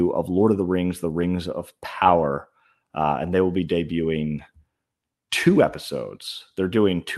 of Lord of the Rings, The Rings of Power. Uh, and they will be debuting two episodes. They're doing two